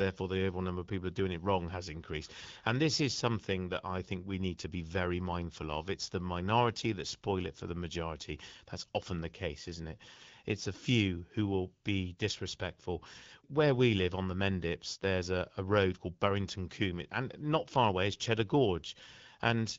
Therefore, the overall number of people doing it wrong has increased. And this is something that I think we need to be very mindful of. It's the minority that spoil it for the majority. That's often the case, isn't it? It's a few who will be disrespectful. Where we live on the Mendips, there's a, a road called Burrington Combe, and not far away is Cheddar Gorge. And